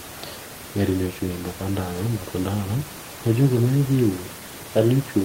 Gari ni inchung' e bath andaya, bath ndara, majogo mane dhie wuoth, chal ni ochung'